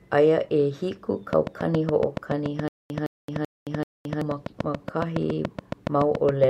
aia ʻehiku kaukani hoʻokahi haneliʻumikūmāmākahi mau ʻōlelo